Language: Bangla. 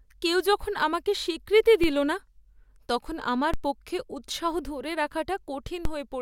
কেউ যখন আমাকে স্বীকৃতি দিল না, তখন আমার পক্ষে উৎসাহ ধরে রাখাটা কঠিন হয়ে